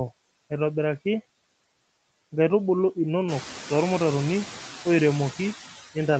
aboraki inkaitubulu inonok toormutaroni airemoki nintalam